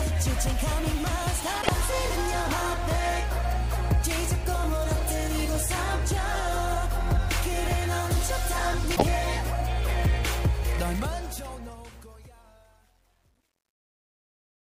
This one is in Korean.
지친 감이 must have I'm feeling your heartbeat 뒤집고 무너뜨리고 삼켜 그래 너는 좋다 니게 널 만져놓고 야